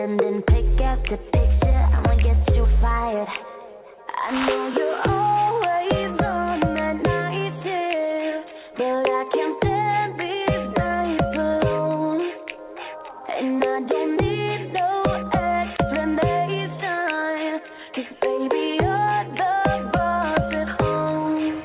sending pic after picture. I'ma get you fired. I know you.